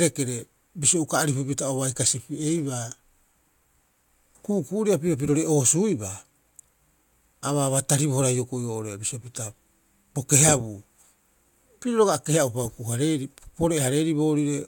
kerekere bisio uka aripupita o bai kasipi'eibaa ku'uku'uria pirio pirore oosuibaa, a baba taribohara hioko'i oo'ore bisio pita bo kehabuu. Piro roga'a keha'upa huku- hareeri, pore- hareerii boorire